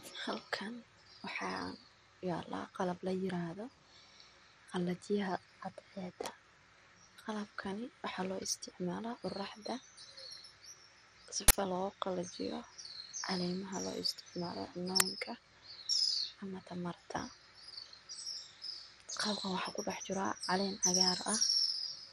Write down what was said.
Halkaan waxaa yaalla qalab la yiraahdo qallajiyaxa caded. Qalabkani waxaa loo isticmaalaa quraxa daa isagoo loogu qallajiyo caleema ha loo isticmaalaa cunnoynka ama tamarta. Halkan waxaa ku dax jiraa caleen cagaar ah